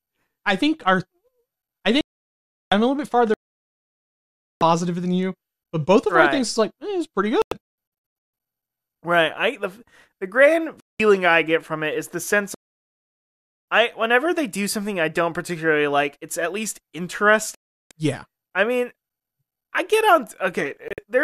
I think our. I think I'm a little bit farther positive than you but both of right. our things is like eh, it's pretty good. Right. I the the grand feeling I get from it is the sense I whenever they do something I don't particularly like, it's at least interesting. Yeah. I mean, I get on okay, it, eh, there